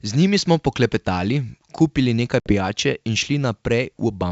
Z njimi smo poklepetali, kupili nekaj pijače in šli naprej v